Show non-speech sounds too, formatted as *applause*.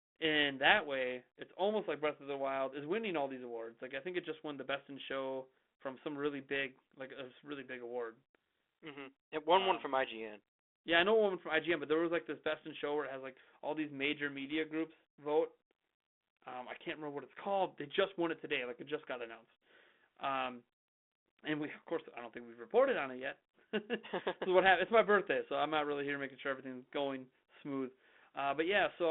in that way, it's almost like Breath of the Wild is winning all these awards. Like I think it just won the Best in Show from some really big, like a really big award. Mm-hmm. It won um, one from IGN. Yeah, I know a woman from IGN, but there was like this best in show where it has like all these major media groups vote. Um, I can't remember what it's called. They just won it today. Like it just got announced. Um, and we, of course, I don't think we've reported on it yet. so *laughs* what happened? It's my birthday, so I'm not really here making sure everything's going smooth. Uh, but yeah, so